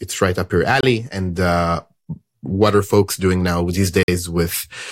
it's right up your alley and uh, what are folks doing now these days with